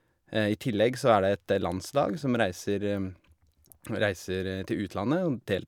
I tillegg så er det et landslag som reiser reiser til utlandet og deltar